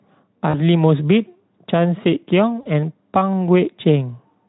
Aidli Mosbit Chan Sek Keong and Pang Guek Cheng